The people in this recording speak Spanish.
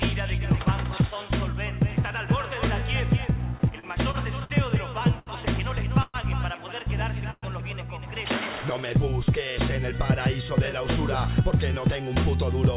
No me busques en el paraíso de la usura, porque no tengo un puto duro